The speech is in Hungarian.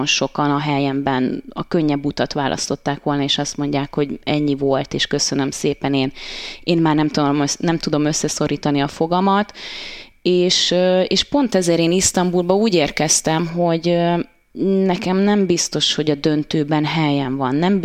sokan a helyemben a könnyebb utat választották volna, és azt mondják, hogy ennyi volt, és köszönöm szépen, én, én már nem tudom, nem tudom összeszorítani a fogamat, és, és pont ezért én Isztambulba úgy érkeztem, hogy nekem nem biztos, hogy a döntőben helyem van. Nem